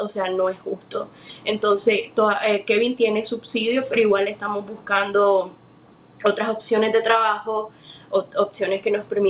o sea, no es justo. Entonces, eh, Kevin tiene subsidio, pero igual estamos buscando otras opciones de trabajo, opciones que nos